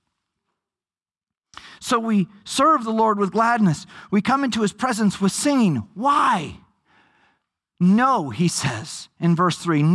So we serve the Lord with gladness. We come into his presence with singing. Why? Know, he says in verse 3